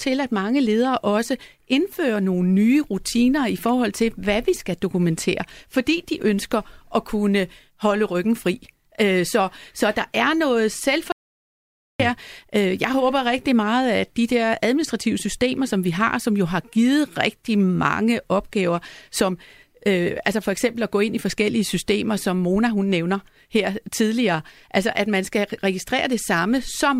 til, at mange ledere også indfører nogle nye rutiner i forhold til, hvad vi skal dokumentere, fordi de ønsker at kunne holde ryggen fri. Øh, så, så der er noget selvforstærkende her. Øh, jeg håber rigtig meget, at de der administrative systemer, som vi har, som jo har givet rigtig mange opgaver, som Øh, altså for eksempel at gå ind i forskellige systemer, som Mona hun nævner her tidligere. Altså at man skal registrere det samme så